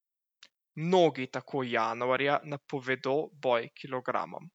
Mnogi tako januarja napovedo boj kilogramom.